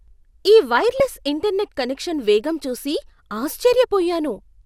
ఈ wireless internet connection వేగం చూసి ఆశ్చర్యపోయాను.